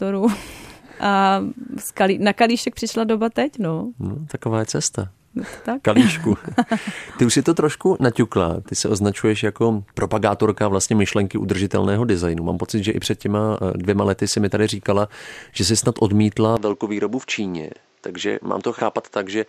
a kalí, na kalíšek přišla doba teď, no. no taková je cesta. tak. Kalíšku. Ty už si to trošku naťukla. Ty se označuješ jako propagátorka vlastně myšlenky udržitelného designu. Mám pocit, že i před těma eh, dvěma lety si mi tady říkala, že jsi snad odmítla velkou výrobu v Číně. Takže mám to chápat tak, že